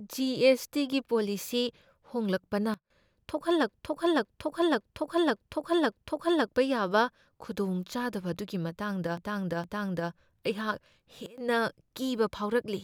G. S. T. ꯒꯤ policy ꯍꯣꯡꯂꯛꯄꯅ ꯊꯣꯛꯍꯜꯂꯛꯄ ꯌꯥꯕ ꯈꯨꯗꯣꯡꯆꯥꯗꯕ ꯑꯗꯨꯒꯤ ꯃꯇꯥꯡꯗ ꯑꯩꯍꯥꯛ ꯍꯦꯟꯅ ꯀꯤꯕ ꯐꯥꯎꯔꯛꯂꯤ